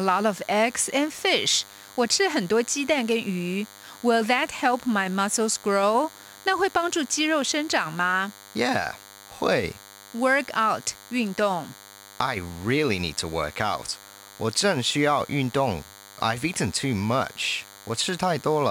lot of eggs and fish. 我吃很多鸡蛋跟鱼。Will that help my muscles grow? 那会帮助肌肉生长吗？Yeah, Work out I really need to work out. 我正需要运动。I've eaten too much. 我吃太多